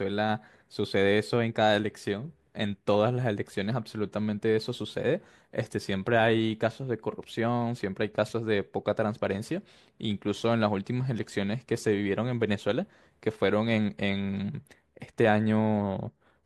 Venezuela sucede eso en cada elección, en todas las elecciones absolutamente eso sucede. Este, siempre hay casos de corrupción, siempre hay casos de poca transparencia, incluso en las últimas elecciones que se vivieron en Venezuela, que fueron en, en este año,